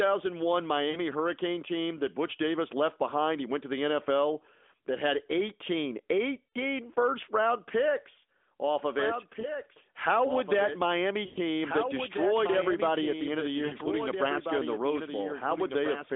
2001 Miami Hurricane team that Butch Davis left behind, he went to the NFL, that had 18, 18 first round picks off of it. How would that Miami team that destroyed everybody at the end of the year, including Nebraska and the Rose Bowl, how would they have